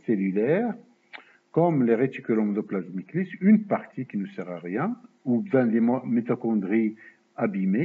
cellulaires, comme les réticulums endoplasmiques une partie qui ne sert à rien, ou bien des mitochondries abîmées,